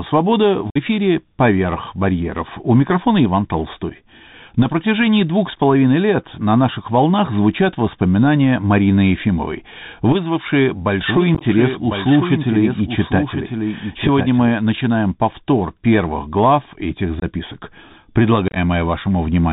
Свобода в эфире «Поверх барьеров». У микрофона Иван Толстой. На протяжении двух с половиной лет на наших волнах звучат воспоминания Марины Ефимовой, вызвавшие большой интерес у слушателей и читателей. Сегодня мы начинаем повтор первых глав этих записок. Предлагаемая вашему вниманию